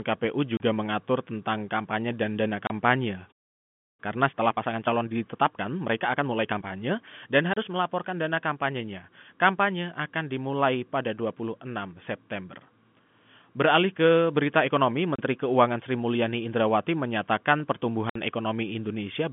KPU juga mengatur tentang kampanye dan dana kampanye, karena setelah pasangan calon ditetapkan, mereka akan mulai kampanye dan harus melaporkan dana kampanyenya. Kampanye akan dimulai pada 26 September. Beralih ke berita ekonomi, Menteri Keuangan Sri Mulyani Indrawati menyatakan pertumbuhan ekonomi Indonesia